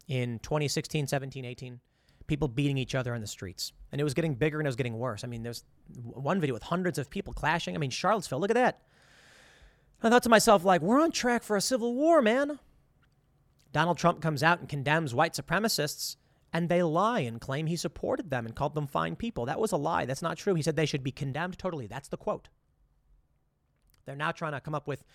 in 2016, 17, 18, people beating each other on the streets. And it was getting bigger and it was getting worse. I mean, there's one video with hundreds of people clashing. I mean, Charlottesville, look at that. I thought to myself, like, we're on track for a civil war, man. Donald Trump comes out and condemns white supremacists, and they lie and claim he supported them and called them fine people. That was a lie. That's not true. He said they should be condemned totally. That's the quote. They're now trying to come up with